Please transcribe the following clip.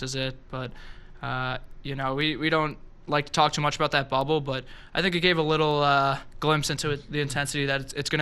it. But uh, you know, we we don't like to talk too much about that bubble, but I think it gave a little uh, glimpse into it, the intensity that it's, it's going